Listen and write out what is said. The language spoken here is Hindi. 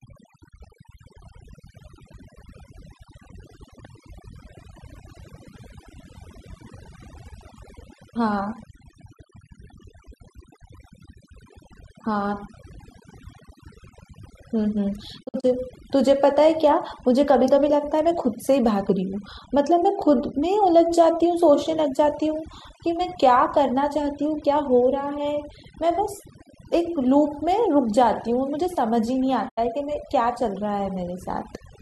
हाँ हाँ हम्म हम्म, तुझे तुझे पता है क्या मुझे कभी कभी लगता है मैं खुद से ही भाग रही हूँ मतलब मैं खुद में उलझ जाती हूँ सोचने लग जाती हूँ कि मैं क्या करना चाहती हूँ क्या हो रहा है मैं बस एक लूप में रुक जाती हूँ मुझे समझ ही नहीं आता है कि मैं क्या चल रहा है मेरे साथ